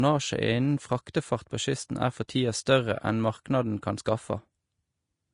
tonnasje innan fraktefart på kysten er for tida større enn marknaden kan skaffa.